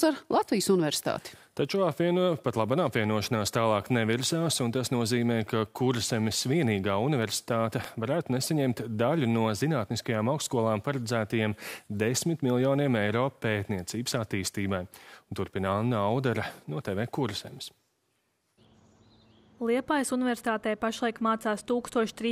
ar Latvijas universitāti. Taču apvieno, pat labanā apvienošanās tālāk nevirzās, un tas nozīmē, ka Kurzemes vienīgā universitāte varētu nesaņemt daļu no zinātniskajām augstskolām paredzētajiem 10 miljoniem eiro pētniecības attīstībai. Un turpina Anna Audara no TV Kurzemes. Liepājas universitātē pašlaik mācās 1300